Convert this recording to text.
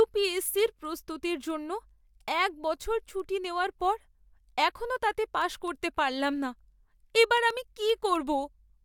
UPSC র প্রস্তুতির জন্য এক বছর ছুটি নেওয়ার পর এখনও তাতে পাশ করতে পারলাম না। এবার আমি কি করবো?